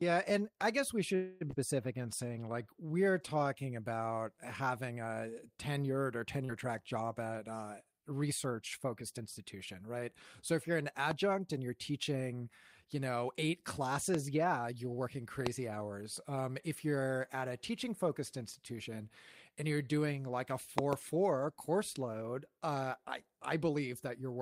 Yeah, and I guess we should be specific in saying like we're talking about having a tenured or tenure track job at a research focused institution, right? So if you're an adjunct and you're teaching, you know, eight classes, yeah, you're working crazy hours. Um, if you're at a teaching focused institution and you're doing like a four four course load, uh, I I believe that you're